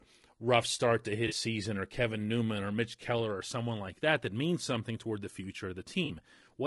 rough start to his season or Kevin Newman or Mitch Keller or someone like that that means something toward the future of the team.